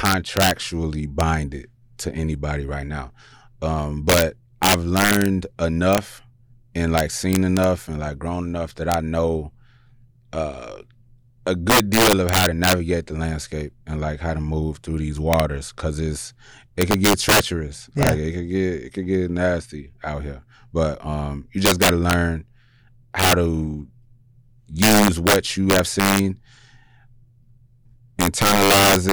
contractually binded to anybody right now. Um, but I've learned enough and like seen enough and like grown enough that I know uh, a good deal of how to navigate the landscape and like how to move through these waters because it's it could get treacherous. Yeah. Like it could get it could get nasty out here. But um, you just got to learn how to use what you have seen internalize